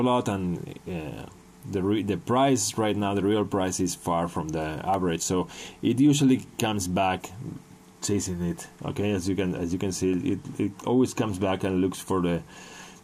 lot and uh, the, the price right now the real price is far from the average so it usually comes back chasing it okay as you can as you can see it, it always comes back and looks for the